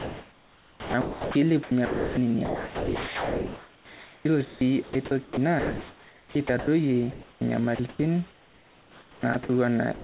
neeku kelepunye abaaki nenia biasharani. Yoo sii ai ntokii naa keitadoye enyamalitin naituwuana